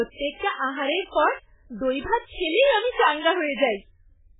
প্রত্যেকটা আহারের পর দইভাত খেলেই আমি চাঙ্গা হয়ে যাই।